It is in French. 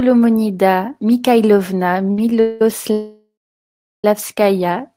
Solomonida Mikhaïlovna Miloslavskaïa,